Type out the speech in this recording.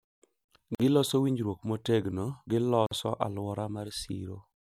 Giloso winjruok motegno, giloso alwora mar siro,